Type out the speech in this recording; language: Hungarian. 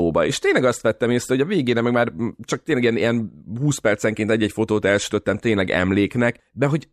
flowba. És tényleg azt vettem észre, hogy a végére meg már csak tényleg ilyen, ilyen 20 percenként egy-egy fotót elsütöttem tényleg emléknek, de hogy